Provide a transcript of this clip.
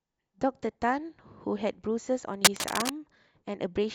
Doctor Tan who had bruises on his arm and abrasions